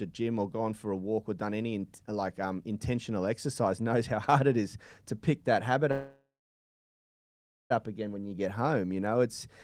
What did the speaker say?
a gym or gone for a walk or done any in, like um, intentional exercise knows how hard it is to pick that habit up again when you get home. You know, it's